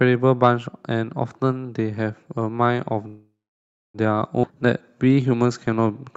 incredible bunch and often they have a mind of their own that we humans can not